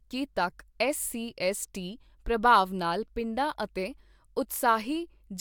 ਤੱਕ S C S T ਪ੍ਰਭਾਵ ਨਾਲ ਪਿੰਡਾਂ ਅਤੇ ਉਤਸ਼ਾਹੀ